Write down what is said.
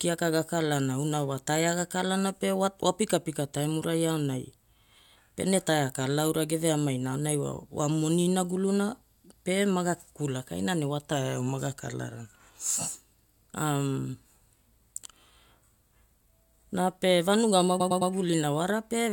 kiaka gakaalana auna wa taea gakalana pe wapikapika taimurai aonai pene taea kalara aura geveamaina aonai wa moni inaguluna pe maga kulakaina na ne wa taea eau maga kalarana. Na pe vanuga magulina wara pe